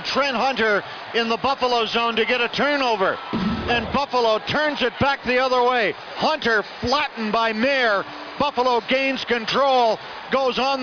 Trent Hunter in the Buffalo zone to get a turnover. And Buffalo turns it back the other way. Hunter flattened by Mair. Buffalo gains control, goes on